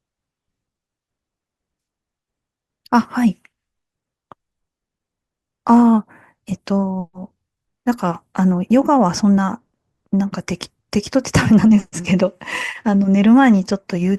あ、はい。ああ、えっと、なんか、あの、ヨガはそんな、なんか適、適当ってダメなんですけど、あの、寝る前にちょっと